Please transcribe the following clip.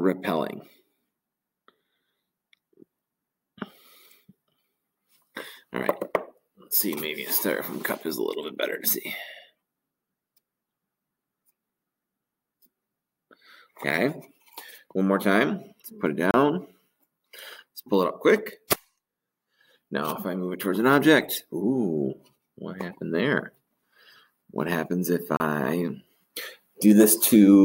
repelling? All right. Let's see. Maybe a styrofoam cup is a little bit better to see. Okay. One more time. Let's put it down. Let's pull it up quick. Now, if I move it towards an object, ooh, what happened there? What happens if I do this to